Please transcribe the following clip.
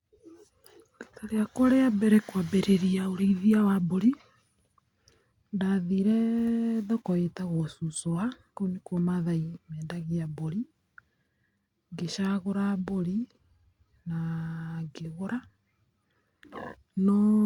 Rita rĩakwa rĩa mbere kũambĩrĩria ũrĩithia wa mbũri ndathire thoko ĩtagwo Suswa kũu nĩkuo Maathai mendagia mbũri, ngĩcagũra mbũri na ngĩgũra no